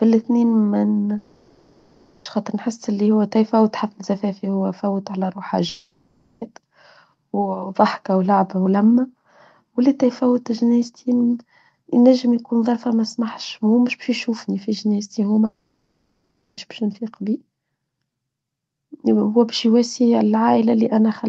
في الاثنين خاطر نحس اللي هو تيفوت حفل زفافي هو فوت على روحه جو وضحكة ولعبة ولما وليه تيفوت جناستي نجم يكون ظرفة ما اسمحش هو مش بيشوفني في جناستي هو نشوفني في القبيل يبقى هو بيشواسي العائلة اللي أنا